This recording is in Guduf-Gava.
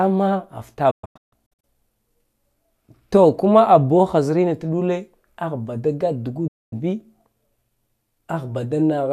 ma a ftavaha to kuma a boha zirena tukɗule ahba da gudan bi ahbah da naha